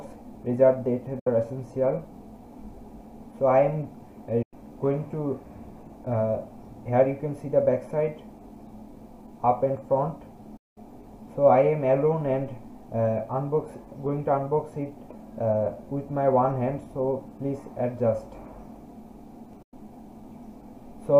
razor death ether essential so I am uh, going to uh, here you can see the back side up and front so I am alone and uh, unbox going to unbox it uh, with my one hand so please adjust so